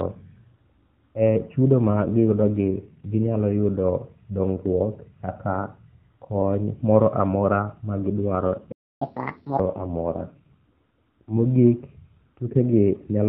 E chudo ma giyudogi, ginyalo yudo dongruok kaka kony moro amora magidwaro e sa moro amora. Mogik, tukegi nyalo